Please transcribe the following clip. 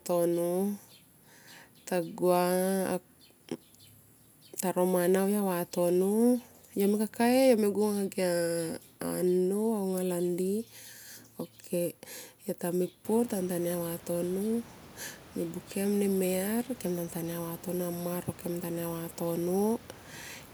vatono ta gua taro mana auga vatono yome kakae go anga ge nnou angalandi ok yota me pur tan tania vatono mebukem ne mer kem tantania vatono amma ro kem tania vatono,